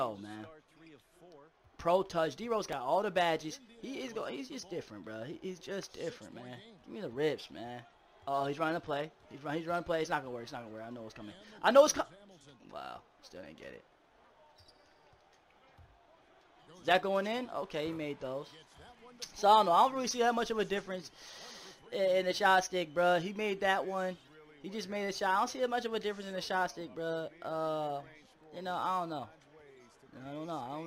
go, man. Pro touch. D-Rose got all the badges. He is going. He's just different, bro. he's just different, man. Give me the rips, man. Oh, he's running the play. He's, running. he's running a play. It's not going to work. It's not going to work. I know it's coming. I know it's coming. Wow. Still didn't get it. Is that going in? Okay, he made those. So I don't know. I don't really see that much of a difference in the shot stick, bro. He made that one. He just made a shot. I don't see that much of a difference in the shot stick, bro. Uh, you know, I don't know. I don't know. I don't